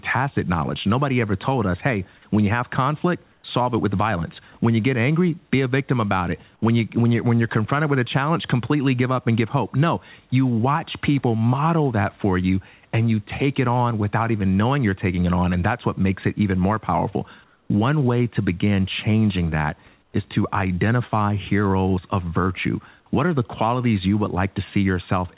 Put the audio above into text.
tacit knowledge. Nobody ever told us, hey, when you have conflict, solve it with violence. When you get angry, be a victim about it. When you when you when you're confronted with a challenge, completely give up and give hope. No, you watch people model that for you and you take it on without even knowing you're taking it on and that's what makes it even more powerful. One way to begin changing that is to identify heroes of virtue. What are the qualities you would like to see yourself